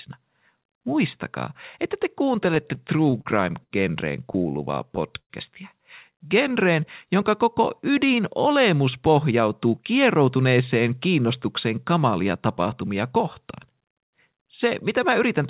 Muistakaa, että te kuuntelette True Crime-genreen kuuluvaa podcastia genreen, jonka koko ydin olemus pohjautuu kieroutuneeseen kiinnostukseen kamalia tapahtumia kohtaan. Se, mitä mä yritän